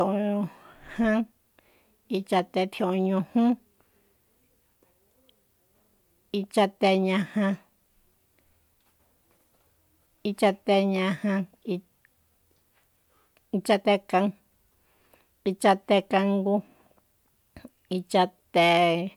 ichatetjia'únñujú ichateñaja- ichateñaja ichatekan ichatekangu ichatejó